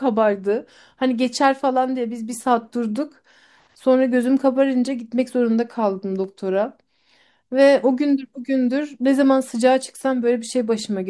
kabardı. Hani geçer falan diye biz bir saat durduk. Sonra gözüm kabarınca gitmek zorunda kaldım doktora. Ve o gündür bugündür ne zaman sıcağa çıksam böyle bir şey başıma